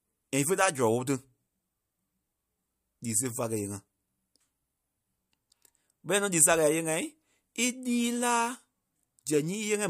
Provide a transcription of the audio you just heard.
ífe tá zɔlɔ ɓó tí lii sêei feai kɛ̂i íyee ŋá. ɓɛ́ nɔ́ lii sêe a na íyee ŋái ílii láa zɛŋ nyíi íyee